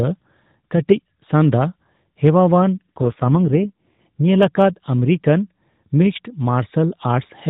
ᱠᱟᱴᱤᱪ ᱥᱟᱱᱫᱟ ᱦᱮᱣᱟᱭᱟᱱ ᱠᱚ ᱥᱟᱢᱟᱝ ᱨᱮ ᱧᱮᱞ ᱟᱠᱟᱫ ᱟᱢᱮᱨᱤᱠᱟᱱ ᱢᱤᱠᱥᱰ ᱢᱟᱨᱥᱟᱞ ᱟᱨᱴᱥ